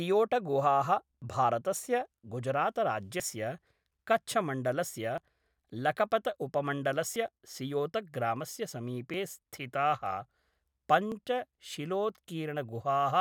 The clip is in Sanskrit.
सियोटगुहाः भारतस्य गुजरातराज्यस्य कच्छमण्डलस्य लकपतउपमण्डलस्य सियोतग्रामस्य समीपे स्थिताः पञ्च शिलोत्कीर्णगुहाः